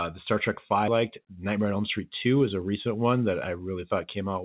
the Star Trek Five liked. Nightmare on Elm Street Two is a recent one that I really thought came out